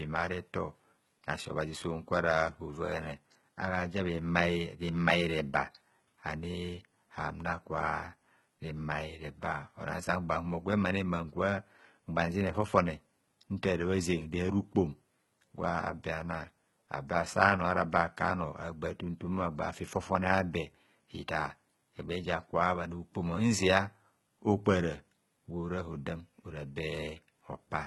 bhimai aretor. Asi obhazi sunkara hovana ara ja rin mai reba ani hamuna kua rinmai reba ora sankubho nhumo gwem mmamgban zine fo fone ntara bhaze rehara ukpom gwabe bhana abe asa onor ara abe aka onor agba tuntunmor afi fofone a'be hi tar gba egba ja kubho bhana ukpom nzia okpara guora hodam orabe hopa.